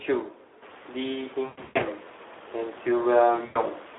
Chew Lee Hee Seng and Silvia Yong